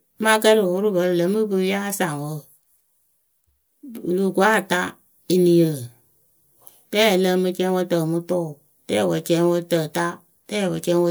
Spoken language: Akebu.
Mɨ akɛrɩwʊrʊpǝ lǝ mɨ pǝ yáa saŋ wǝǝ wɨ loh ko ata eniǝ. Rɛɛ lǝǝmɨ cɛŋwǝ tǝmɨtʊʊ rɛɛwǝ cɛŋwǝ tǝta, rɛɛwǝ cɛŋwǝ